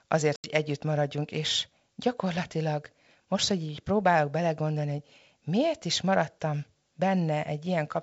azért, együtt maradjunk, és gyakorlatilag most, hogy így próbálok belegondolni, hogy miért is maradtam benne egy ilyen